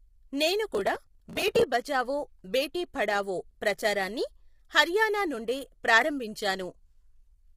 నేను కూడా బేటీ బచావో బేటీ పఢావో ప్రచారాన్ని హర్యానా నుండే ప్రారంభించాను.